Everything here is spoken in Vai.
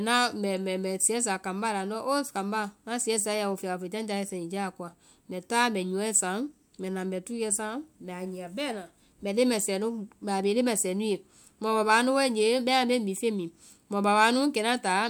mbɛ sɛɛ sáa kambá la, ŋndɔ oo kambá ŋna sɛɛ sáa i ya oo fiyabɔ fɛjanjáa bɛ sɛtijaa a koa. Mbɛ táa mbɛ nyɔɔɛ saŋ mbɛ táa mbɛ túuɛ saŋ, mbɛ a nyia bɛna, mbɛ leŋ mɛɛsɛɛ nu, mbɛ a bee leŋ mɛɛsɛɛ nu ye. mɔ babaa nu waegee bɛmaã ŋgae mbe mifeŋ mi, mɔ babaa nu kɛ ŋna táa